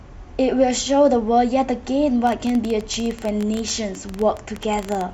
IT will show the world yet again what can be achieved when nations work together